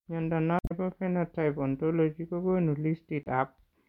Mnyondo noton nebo Phenotype Ontology kogonu listiit ab